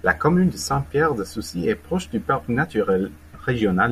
La commune de Saint-Pierre-de-Soucy est proche du parc naturel régional du